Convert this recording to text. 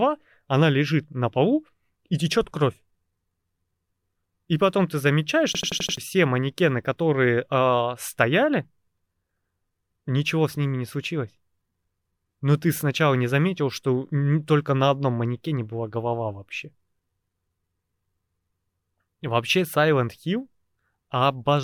она лежит на полу и течет кровь. И потом ты замечаешь, что все манекены, которые э, стояли, ничего с ними не случилось. Но ты сначала не заметил, что только на одном манекене была голова вообще. И вообще Silent Hill обожает